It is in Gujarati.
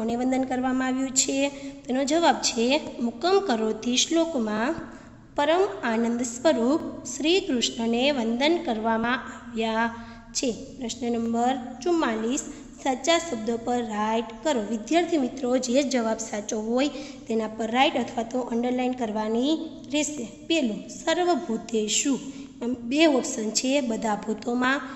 કોને વંદન કરવામાં આવ્યું છે તેનો જવાબ છે મુક્કમ કરોતી શ્લોકમાં પરમ આનંદ સ્વરૂપ શ્રી કૃષ્ણને વંદન કરવામાં આવ્યા છે પ્રશ્ન નંબર ચુમ્માલીસ સાચા શબ્દો પર રાઇટ કરો વિદ્યાર્થી મિત્રો જે જવાબ સાચો હોય તેના પર રાઇટ અથવા તો અંડરલાઇન કરવાની રહેશે પહેલું સર્વભૂતેશુ એમ બે ઓપ્શન છે બધા ભૂતોમાં